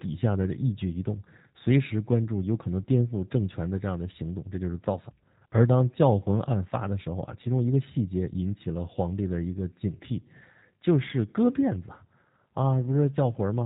下的这一举一动，随时关注有可能颠覆政权的这样的行动，这就是造反。而当教魂案发的时候啊，其中一个细节引起了皇帝的一个警惕，就是割辫子，啊，不是叫魂吗？